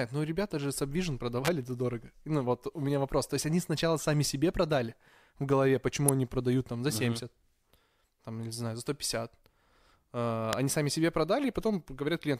но ребята же Subvision продавали это дорого. Ну вот у меня вопрос. То есть они сначала сами себе продали в голове, почему они продают там за 70, uh-huh. там, не знаю, за 150. Uh, а, они сами себе продали, и потом говорят клиенту,